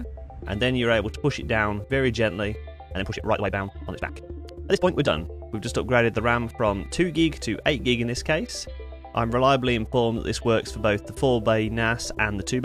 and then you're able to push it down very gently and then push it right the way down on its back. At this point, we're done. We've just upgraded the RAM from 2GB to 8GB in this case. I'm reliably informed that this works for both the 4-bay NAS and the 2-bay